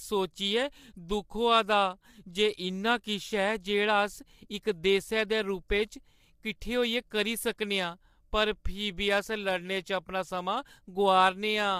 सोच्चियै दुख होआ दा जे इन्ना किश ऐ जेह्ड़ा अस इक देसै दे रूपै इच्च किट्ठे होइयै करी सकने आं पर फ्ही बी अस लड़ने च अपना समां गोआ‘रने आं